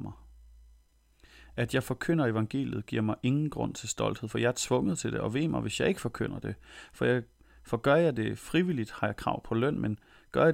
mig. At jeg forkynder evangeliet giver mig ingen grund til stolthed, for jeg er tvunget til det, og ved mig, hvis jeg ikke forkynder det. For, jeg, for gør jeg det frivilligt, har jeg krav på løn, men gør jeg